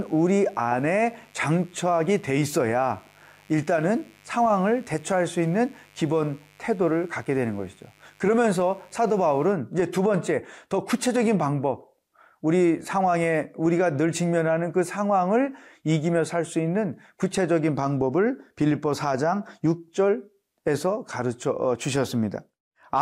우리 안에 장처하돼 있어야 일단은 상황을 대처할 수 있는 기본 태도를 갖게 되는 것이죠. 그러면서 사도 바울은 이제 두 번째, 더 구체적인 방법, 우리 상황에, 우리가 늘 직면하는 그 상황을 이기며 살 수 있는 구체적인 방법을 빌립보 4장 6절에서 가르쳐 어, 주셨습니다.